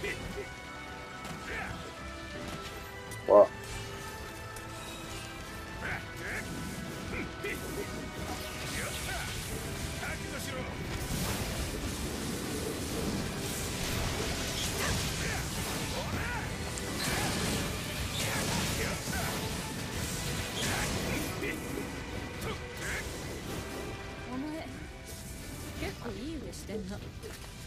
結構いい上してんな。